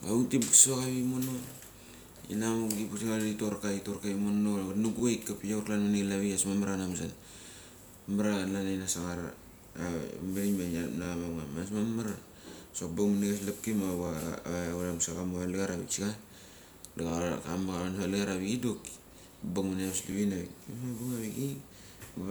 Auk ti pek savaracha imono, inamu ti pek savaracha da ti torka imono dak knuguik ki pior kla mini lavi ia angabes, mamar kama masana, mamar tina sangaracha, ura tina napacha mavangam, sok bang mini selpki ma ava ramasaga kamu a va lechar avik secha da cha chron ava lecher doki lechar avik secha da cha